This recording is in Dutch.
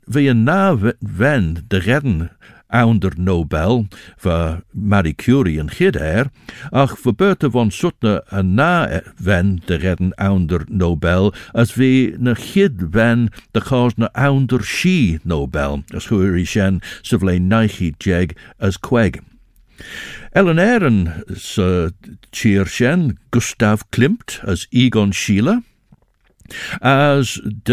en na ven de redden Aunder Nobel voor Marie Curie en Gidair, ach Bertha van Suttner en na wen de redden Aunder Nobel, als we ne Gid wen de kaas she Nobel, als huiri shen sevle naichi jeg as queg. Ellen Aaron ze cheersen Gustav Klimt als Egon Schiele. As